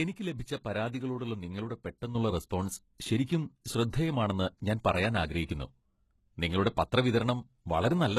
എനിക്ക് ലഭിച്ച പരാതികളോടുള്ള നിങ്ങളുടെ പെട്ടെന്നുള്ള റെസ്പോൺസ് ശരിക്കും ശ്രദ്ധേയമാണെന്ന് ഞാൻ പറയാൻ ആഗ്രഹിക്കുന്നു. നിങ്ങളുടെ പത്ര വിതരണം വളരെ നല്ലതാണ്..